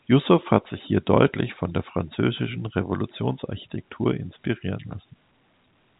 Jussow hat sich hier deutlich von der französischen Revolutionsarchitektur inspirieren lassen.